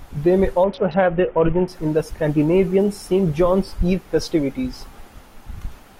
These may also have their origins in the Scandinavian Saint John's Eve festivities.